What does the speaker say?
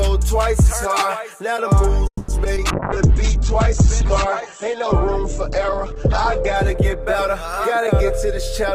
go twice as hard. Now the moves made gotta be twice as smart. Ain't no room for error. I gotta get better. Uh-huh. Gotta get to this cheddar.